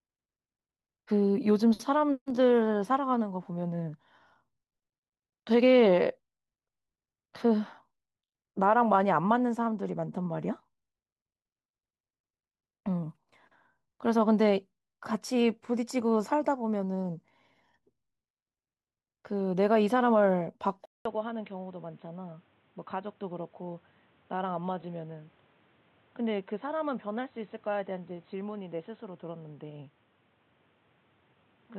그 요즘 사람들 살아가는 거 보면은 되게 그 나랑 많이 안 맞는 사람들이 많단 말이야? 응. 그래서 근데 같이 부딪히고 살다 보면은 그 내가 이 사람을 바꾸려고 하는 경우도 많잖아. 뭐 가족도 그렇고 나랑 안 맞으면은. 근데 그 사람은 변할 수 있을까에 대한 이제 질문이 내 스스로 들었는데,